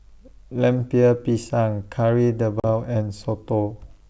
Lemper Pisang Kari Debal and Soto